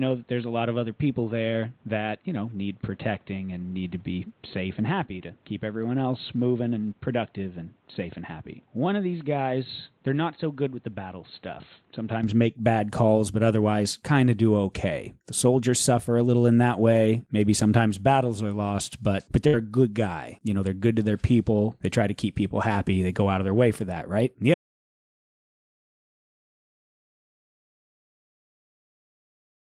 know that there's a lot of other people there that, you know, need protecting and need to be safe and happy to keep everyone else moving and productive and safe and happy. One of these guys, they're not so good with the battle stuff. Sometimes make bad calls, but otherwise kind of do okay. The soldiers suffer a little in that way. Maybe sometimes battles are lost, but but they're a good guy. You know, they're good to their people. They try to keep people happy. They go out of their way for that, right? And the